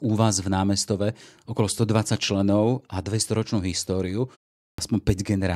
u vás v námestove okolo 120 členov a 200 ročnú históriu. aspoň 50